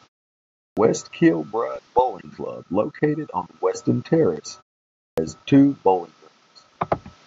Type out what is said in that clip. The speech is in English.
West Kilbride Bowling Club, located on Weston Terrace, has two bowling greens.